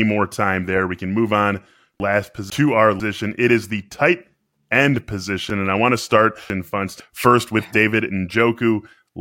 more time there. We can move on to our last position. It is the tight End position, Funston. And I want to start first with David Njoku,